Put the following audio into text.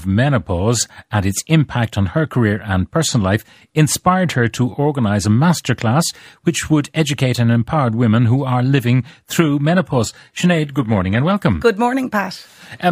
menopause and its impact on her career and personal life inspired her to organize a masterclass which would educate and empower women who are living through menopause. Sinead, good morning and welcome. Good morning, Pat.